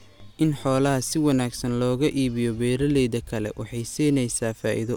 In xoolaha si wanaagsan looga iibiyo beeralayda kale waxay siinaysaa faa'iido.